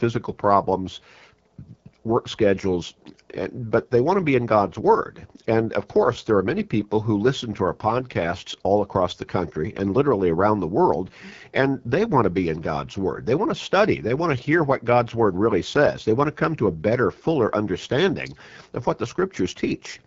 physical problems, work schedules, but they want to be in God's Word. And of course, there are many people who listen to our podcasts all across the country and literally around the world, and they want to be in God's Word. They want to study. They want to hear what God's Word really says. They want to come to a better, fuller understanding of what the Scriptures teach.